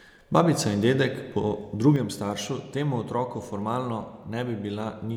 Babica in dedek po drugem staršu temu otroku formalno ne bi bila